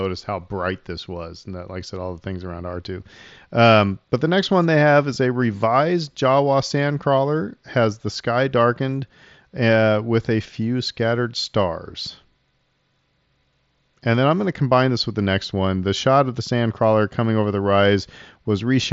noticed how bright this was and that like I said all the things around R2. Um, but the next one they have is a revised Jawa Sandcrawler has the sky darkened uh, with a few scattered stars. And then I'm going to combine this with the next one. The shot of the Sandcrawler coming over the rise was reshot